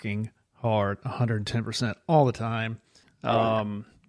hard, 110% all the time. Um,